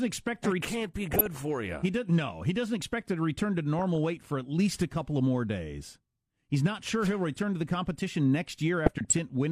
expect to. re- can't be good for you. He doesn't. No, he doesn't expect to return to normal weight for at least a couple of more days. He's not sure he'll return to the competition next year after Tint winning